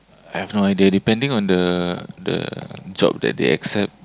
I've no idea depending on the the job that they accept